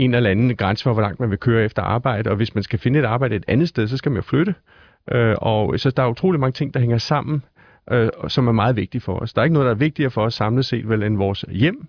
en eller anden grænse for, hvor langt man vil køre efter arbejde, og hvis man skal finde et arbejde et andet sted, så skal man jo flytte. Øh, og så der er utrolig mange ting, der hænger sammen, øh, som er meget vigtige for os. Der er ikke noget, der er vigtigere for os samlet set, vel, end vores hjem,